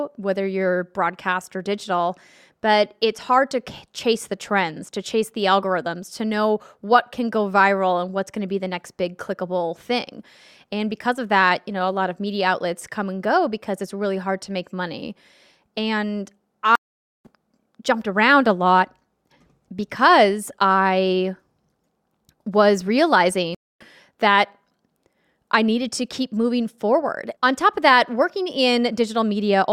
whether you're broadcast or digital, but it's hard to c- chase the trends, to chase the algorithms, to know what can go viral and what's going to be the next big clickable thing. And because of that, you know, a lot of media outlets come and go because it's really hard to make money. And I jumped around a lot because I was realizing that I needed to keep moving forward. On top of that, working in digital media